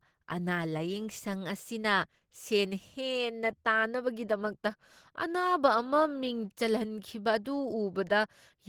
ꯑꯅꯥ ꯂꯥꯢꯌꯦꯡꯁꯪ ꯑꯁꯤꯅ ꯁꯦꯟ ꯍꯦꯟꯅ ꯇꯥꯟꯅꯕꯒꯤꯗꯃꯛꯇ ꯑꯅꯥꯕ ꯑꯃ ꯃꯤꯡ ꯆꯜꯍꯟꯈꯤꯕ ꯑꯗꯨ ꯎꯕꯗ